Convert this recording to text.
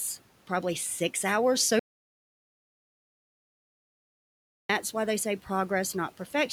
probably six hours sooner that's why they say progress, not perfection.